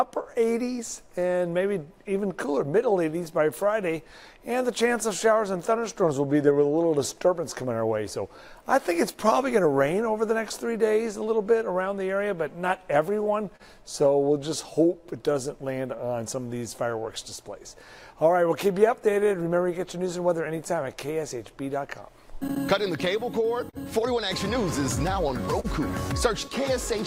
upper 80s and maybe even cooler, middle 80s by Friday. And the chance of showers and thunderstorms will be there with a little disturbance coming our way. So I think it's probably going to rain over the next three days a little bit around the area, but not everyone. So we'll just hope it doesn't land on some of these fireworks displays. All right, we'll keep you updated. Remember, you get your news and weather anytime at kshb.com. Cutting the cable cord? 41 Action News is now on Roku. Search